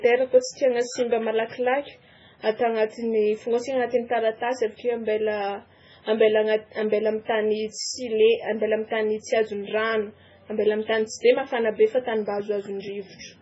terre kôa tsy tianà simba malakilaky, ata anatin'ny fognôsina anatin'ny taratasy avy ake ambela ambela anat- ambela am'tany tsy le- ambela am'tany tsy azon'ny rano, ambela am'tany tsy de mafana be fa tany mba azoazon'ny rivotra.